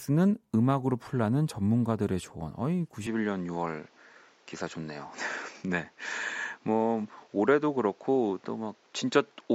스트레스는 음악으로 풀라는 전문가들의 조언. 어이 91년 6월 기사 좋네요. 네. 뭐 올해도 그렇고 또 막 진짜